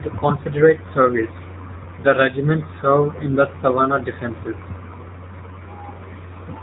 Confederate service, the regiment served in the Savannah defenses.